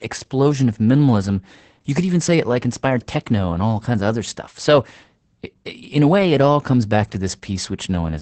explosion of minimalism. You could even say it like inspired techno and all kinds of other stuff. So, in a way, it all comes back to this piece which no one has